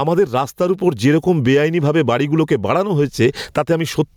আমাদের রাস্তার ওপর যেরকম বেআইনিভাবে বাড়িগুলোকে বাড়ানো হয়েছে তাতে আমি সত্যিই